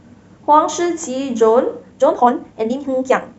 Huang Shiqi Joan Joan Hon and Lim Hng Kiang